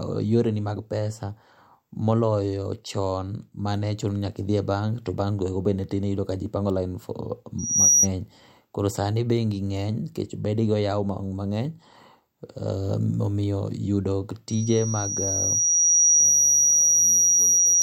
yore ni mag pesa moloyo chon ma ne chuno ni nyaka idhi e bank to bank iyudo ka bank go go tin to ji opango line mangeny koro sani bengi ngeny nikech bede gi oyaw mangeny omiyo golo pesa